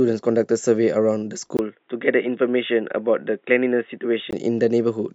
students conducted surveys around the school to gather information about the cleanliness situation in the neighbourhood